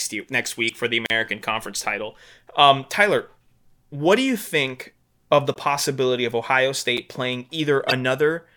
year, next week for the American Conference title. Um, Tyler, what do you think of the possibility of Ohio State playing either another